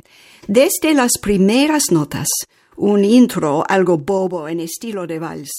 Desde las primeras notas, un intro algo bobo en estilo de vals,